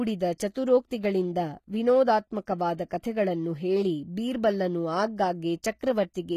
ಕೂಡಿದ ಚತುರೊಕ್ತಿಗಳಿಂದ ವಿನೋದಾತ್ಮಕವಾದ ಕಥೆಗಳನ್ನು ಹೇಳಿ ಬೀರ್ಬಲ್ಲನು ಆಗಾಗ್ಗೇ ಚಕ್ರವರ್ತಿಗೇ